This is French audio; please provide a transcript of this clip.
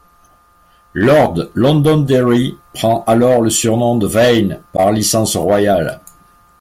Lord Londonderry prend alors le surnom de Vane, par licence royale.